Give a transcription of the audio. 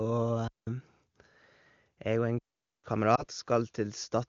Og jeg og en kamerat skal til Stadt